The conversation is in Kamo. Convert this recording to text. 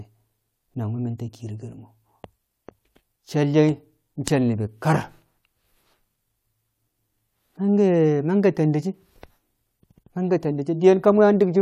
na wṵ mi̱ ta kiyerkel mo. She̱l she̱ she̱l ni̱bi̱ kar mangke̱ mangke̱ te̱ndi̱ shi̱. mangke̱ te̱ndi̱ sẖi̱ diyen ka dik shi̱